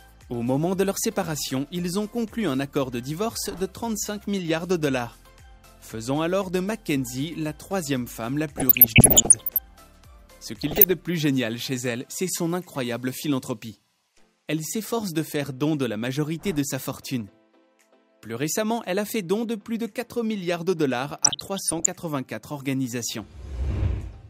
Au moment de leur séparation, ils ont conclu un accord de divorce de 35 milliards de dollars, faisant alors de Mackenzie la troisième femme la plus riche du monde. Ce qu'il y a de plus génial chez elle, c'est son incroyable philanthropie elle s'efforce de faire don de la majorité de sa fortune. Plus récemment, elle a fait don de plus de 4 milliards de dollars à 384 organisations.